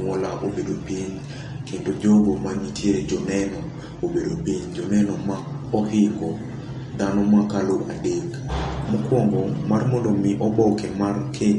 anyuola obedo piny, kendo jogo ma nitiere, joneno obedo piny. Joneno ma ohingo dhano ma kalo adek. Mokuongo mar mondo mi oboke mar keny